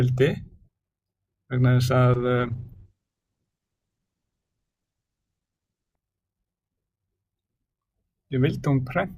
vildi vegna þess að um, ég vildi hún